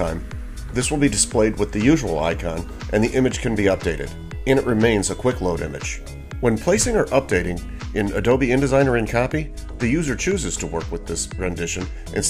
this will be displayed with the usual icon, and the image can be updated, and it remains a quick load image. When placing or updating in Adobe InDesign or InCopy, the user chooses to work with this rendition instead